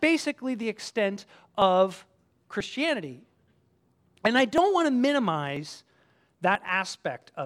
basically the extent of Christianity. And I don't want to minimize that aspect of